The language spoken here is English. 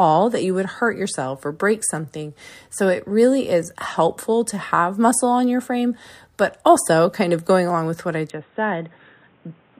that you would hurt yourself or break something. So it really is helpful to have muscle on your frame, but also kind of going along with what I just said,